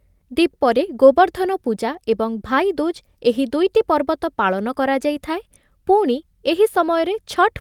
ଦୀପାବଳି ପରେ ଗୋବର୍ଦ୍ଧନ ପୂଜା ଏବଂ ଭାଇ ଦୁଜ୍ ଏହି ଦୁଇଟି ପର୍ବ ତ ପାଳନ କରାଯାଇ ଥାଏ, ପୁଣି, ଏହି ସମୟରେ ଛଠ୍‌